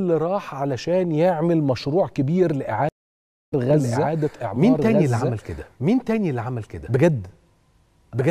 اللي راح علشان يعمل مشروع كبير لاعاده غزه مين تاني اللي عمل كده بجد